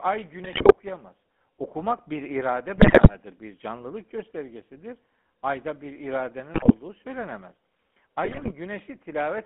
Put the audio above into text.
ay güneşi okuyamaz. Okumak bir irade beyanıdır, bir canlılık göstergesidir. Ayda bir iradenin olduğu söylenemez. Ayın güneşi tilavet